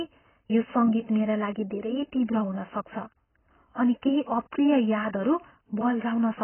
यो सङ्गीत मेरा लागि धेरै तीव्र हुन सक्छ अनि केही अप्रिय यादहरू बल्झाउन